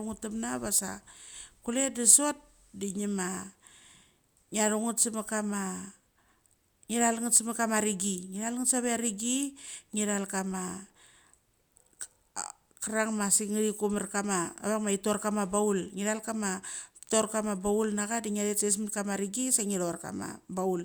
nget temna vasa kole de sotde ngima ngtu chu nget semit kama nge thal nget smit kama rengi. Ngi thaluget save avengi ngi thal kama krang masek the komar kama avang ma thetor kama baul, ngthal kama, thetor kama baul nacha de ngthet save savet kama rengi sa nge thorchama baul.